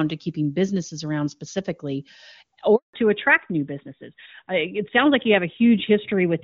to keeping businesses around specifically, or to attract new businesses. It sounds like you have a huge history with